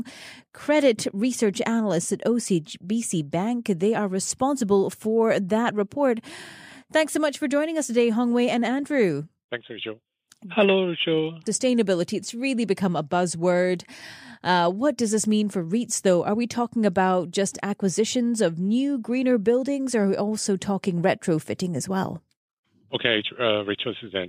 credit research analysts at OCBC Bank. They are responsible for that report. Thanks so much for joining us today, Hongwei and Andrew. Thanks, Rachel. Hello, Rachel. Sustainability, it's really become a buzzword. Uh, what does this mean for REITs, though? Are we talking about just acquisitions of new, greener buildings, or are we also talking retrofitting as well? Okay, uh, Rachel, this is